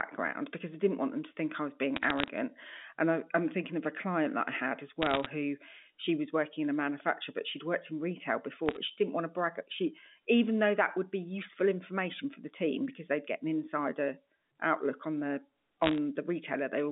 background because I didn't want them to think I was being arrogant. And I, am thinking of a client that I had as well who she was working in a manufacturer, but she'd worked in retail before, but she didn't want to brag. She, even though that would be useful information for the team because they'd get an insider outlook on the on the retailer they were